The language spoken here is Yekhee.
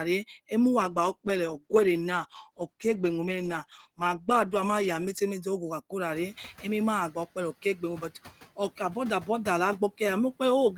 re emuragba ukere oguere na okie egbe mumena mabadue nor namie meze owokharane emima ragba ukpere okiegbe whome aboda aboda ragbokira amoi ukpere owo